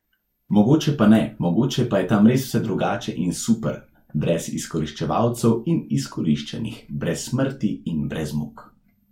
Mogoče pa ne, mogoče pa je tam res vse drugače in super, brez izkoriščevalcev in izkoriščanih, brez smrti in brez muk.